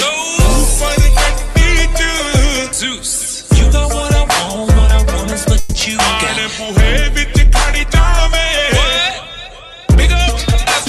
You